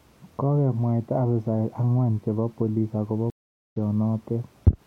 Kokemwoito abisayek ang'wan chebo bolis akobo barisyenoto